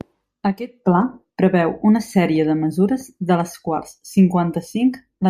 Aquest pla preveu una sèrie de mesures, de les quals cinquanta-cinc